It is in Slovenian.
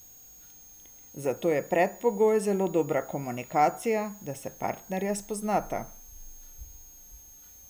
Za to pa je predpogoj zelo dobra komunikacija, da se partnerja spoznata.